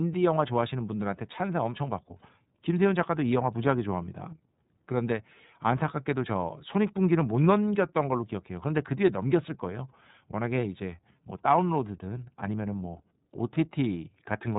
인디 영화 좋아하시는 분들한테 찬사 엄청 받고 김세윤 작가도 이 영화 무지하게 좋아합니다. 그런데 안타깝게도 저 손익분기는 못 넘겼던 걸로 기억해요. 그런데 그 뒤에 넘겼을 거예요. 워낙에 이제 뭐 다운로드든 아니면은 뭐 OTT 같은